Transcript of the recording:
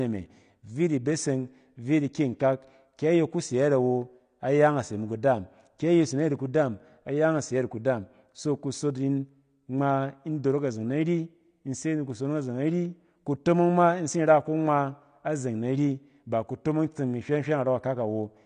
e ma, vit ibeseng, vit ikyinkak. Kɛ yo kuse yɛt awo, aya ↄng ase ni kudaam. Kɛ ayo se nɛyɛt kudaam, aya ↄng ase ayɛt kudaam so kusot in ngma in dorok azↄng nari in se ni kusonong azeng ari, kutomong ma in tsin ra ko ngma a zeng nari ba kutomong tseng ni mi hywɛng hywɛng narↄ kakak awo.